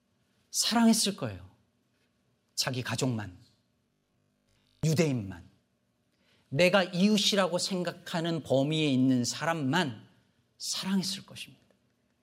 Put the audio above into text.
사랑했을 거예요. 자기 가족만, 유대인만, 내가 이웃이라고 생각하는 범위에 있는 사람만 사랑했을 것입니다.